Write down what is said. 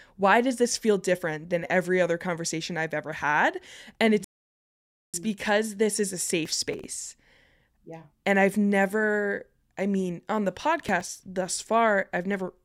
why does this feel different than every other conversation I've ever had? And it's mm. because this is a safe space. Yeah. And I've never I mean, on the podcast thus far, I've never